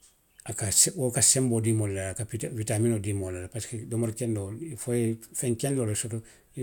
a ka, wo ka senboo dii moo la le. A ka witaminoo dii moo la le parisiko domori kendoo fo i ye feŋ kendoo le soto